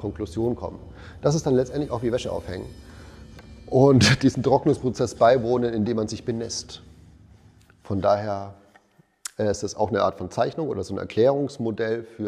Konklusion kommen. Das ist dann letztendlich auch wie Wäsche aufhängen und diesen Trocknungsprozess beiwohnen, indem man sich benässt. Von daher äh, ist das auch eine Art von Zeichnung oder so ein Erklärungsmodell für